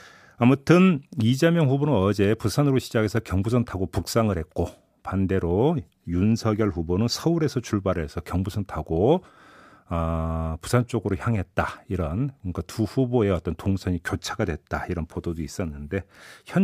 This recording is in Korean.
아무튼 이재명 후보는 어제 부산으로 시작해서 경부선 타고 북상을 했고 반대로 윤석열 후보는 서울에서 출발해서 경부선 타고 어, 부산 쪽으로 향했다 이런 그러니까 두 후보의 어떤 동선이 교차가 됐다 이런 보도도 있었는데